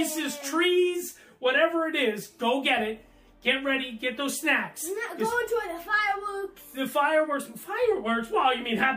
Reese's trees, whatever it is, go get it. Get ready, get those snacks. Go am going to the fireworks. The fireworks, fireworks? Wow, you mean Happy